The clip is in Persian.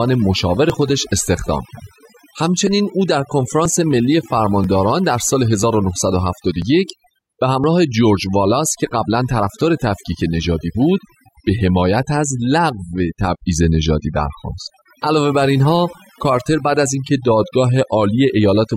مشاور خودش استخدام کرد. همچنین او در کنفرانس ملی فرمانداران در سال 1971 به همراه جورج والاس که قبلا طرفدار تفکیک نژادی بود به حمایت از لغو تبعیض نژادی برخواست. علاوه بر اینها کارتر بعد از اینکه دادگاه عالی ایالات